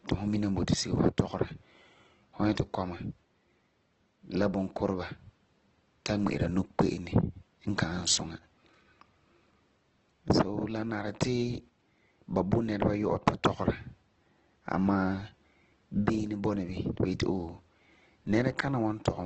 yɔ'ɔ ti ba tɔgera amaa beene bɔna bini ti ba yeto ooo nɛrekana wa n tɔgɛ